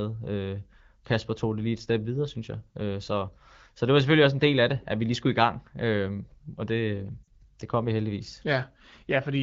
med. Øh, Kasper tog det lige et step videre, synes jeg. Øh, så, så det var selvfølgelig også en del af det, at vi lige skulle i gang, øh, og det, det kom vi heldigvis. Ja, ja fordi